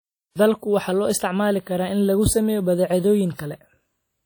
Dalagga waxaa loo isticmaali karaa in lagu sameeyo badeecooyin kale.